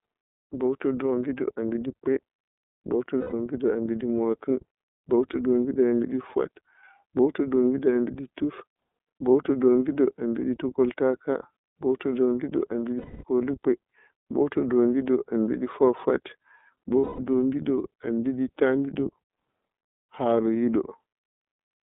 bowtɨ dombidə a mbiɗɨ kpe, mbowtɨ dombiɗə a mbidɨ mwakɨn, mbowti dombiɗə a mbidi fwat, bowtɨ dombiɗə ambiɗi tuf, mbwotɨ dombiɗə tukultaka mbowtɨdomɓiɗə ambiɗi tukəlukpe, mbowtɨdombiɗə a mbiɗi fwafwat mbowtɨ dombiɗə a mbiɗi tambiɗə, hani hiɗə